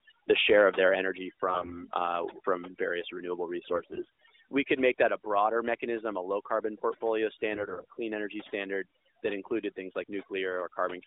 the share of their energy from uh, from various renewable resources. We could make that a broader mechanism, a low carbon portfolio standard or a clean energy standard that included things like nuclear or carbon